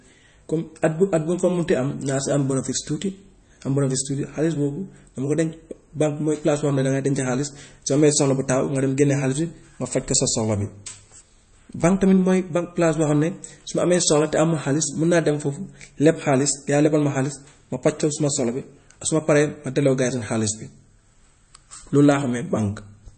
comme at ba at ba mu fa mun ti am naa si am bonofiis tuuti, am bonofiis tuuti xaalis boobu dama ko denc. Banque mooy palaas boo xam ne dangay denc xaalis, soo amee soxla bu taxaw nga dem génnee xaalis bi nga faj ko sa soxla bi. Banque tamit mooy banque palaas boo xam ne su ma amee soxla te amoo xaalis mun naa dem foofu leb xaalis, gaa yi lebal ma xaalis ma faj ko suma soxla bi, su ma paree ma delloo gaa yi seen xaalis bi, loolu laa xamee banque.